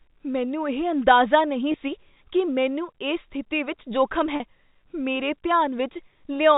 ਮੈਨੂੰ ਇਹ ਅੰਦਾਜ਼ਾ ਨਹੀਂ ਸੀ ਕੀ ਮੈਨੂੰ ਇਸ ਸਥਿਤੀ ਵਿਚ ਜੋਖ਼ਮ ਹੈ। ਮੇਰੇ ਧਿਆਨ ਵਿੱਚ ਲਿਆਉਣ